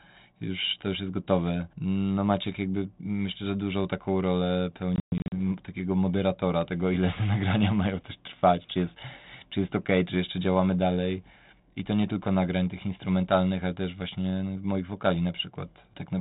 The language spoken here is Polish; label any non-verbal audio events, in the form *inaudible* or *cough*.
już to już jest gotowe. No Maciek jakby myślę, że dużą taką rolę pełni takiego moderatora tego, ile te *laughs* nagrania mają też trwać, czy jest, czy jest OK, czy jeszcze działamy dalej. I to nie tylko nagrań tych instrumentalnych, ale też właśnie moich wokali na przykład. Tak